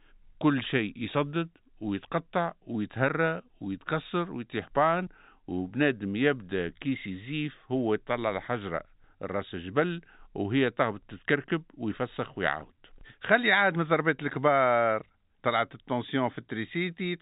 كل شيء يصدد ويتقطع ويتهرى ويتكسر ويطيح بان وبنادم يبدا كيس زيف هو يطلع لحجره الراس جبل وهي تهبط تتكركب ويفسخ ويعاود خلي عاد من الضربات الكبار طلعت التونسيون في التريسيتي